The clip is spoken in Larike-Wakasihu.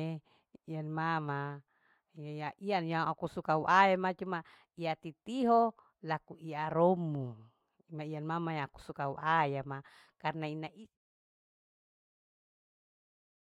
iyan mama iya iyanma aku suka au aema cuma iya titiho laku iyae romo ma iyan mama iadu sehrene jadi biar lohana mateke rasa laku suka huayenma karna ina isi ina iaduse isine